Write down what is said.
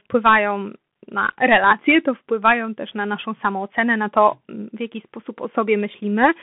wpływają na relacje, to wpływają też na naszą samoocenę, na to, mm, w jaki sposób o sobie myślimy,